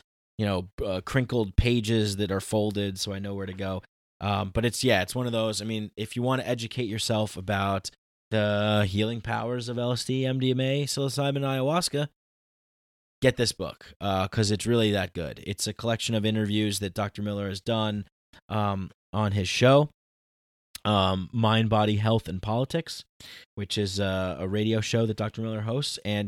You know, uh, crinkled pages that are folded so I know where to go. Um, but it's yeah, it's one of those. I mean, if you want to educate yourself about the healing powers of LSD, MDMA, psilocybin, ayahuasca, get this book because uh, it's really that good. It's a collection of interviews that Dr. Miller has done um, on his show, um, Mind, Body, Health, and Politics, which is a, a radio show that Dr. Miller hosts, and